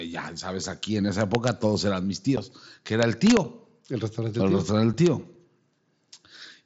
ya sabes, aquí en esa época todos eran mis tíos, que era el tío. El restaurante del tío. El restaurante del tío.